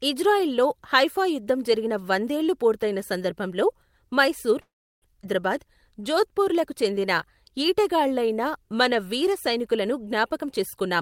Israel లో Haifa యుధ్ధం జరిగి వందేళ్ళు పూర్తయిన సందర్భంలో, మైసూర్, హైదరాబాద్, జోధ్పూర్ లకు చెందిన ఈటెగాళ్ళైన మన వీర సైనికులను జ్ఞాపకం చేసుకున్నాం.